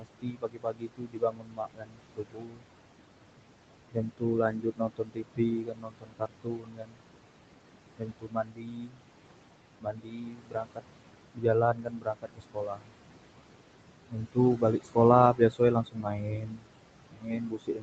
pasti pagi pagi tu dibangon mak kan soboh dem tu lanjot nonton tipi kan nonton kartun kan dem tu mandi mandi berangkat bejalan kan berangkat ke sekolah dem tu balek sekolah biasoe langsong maen maen bosek dengan kanti